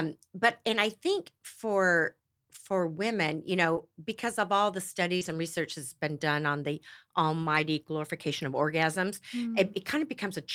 Um, but and I think for for women, you know, because of all the studies and research that's been done on the almighty glorification of orgasms, mm. it, it, kind of becomes a